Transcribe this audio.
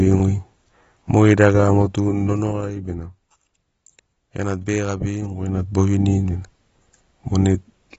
veiniḡoi moḡeri dagara mo tu nonoḡari bena ḡia na tu beḡe-ḡabirini ḡoina tu bovinirini monai